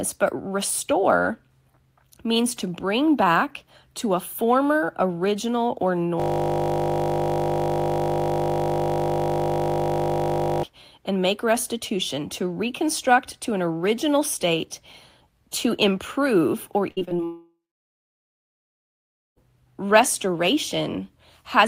is. But restore means to bring back to a former, original, or normal and make restitution, to reconstruct to an original state, to improve or even restoration has